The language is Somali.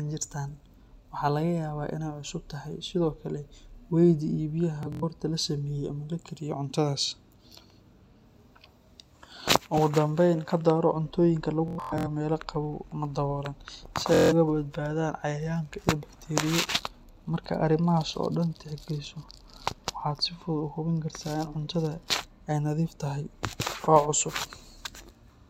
laga yaabaa inay cusub tahay. Sidoo kale, weydii iibiyaha cuntada goorta la sameeyey ama la kariyey. Ugu dambayn, ka dooro cuntada lagu hayo meelaha qabow ama daboosha leh si uga badbaado cayayaanada ama bakteeriyada. Marka aad dhammaan arrimahan tixgeliso, waxaad si fudud u hubin kartaa in cuntada aad iibsanayso ay nadiif tahay, cusubna tahay.